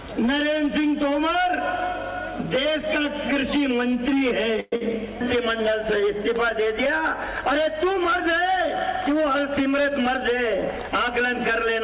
नरेंद्र सिंह तोमर देश का कृषि मंत्री है मंत्रिमंडल से इस्तीफा दे दिया अरे तू मर्द है कि आकलन कर लेना